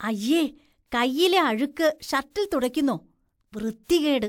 അയ്യേ. കൈയിലെ അഴുക്ക് ഷര്‍ട്ടില്‍ തുടയ്ക്കുന്നോ, വൃത്തികേട്.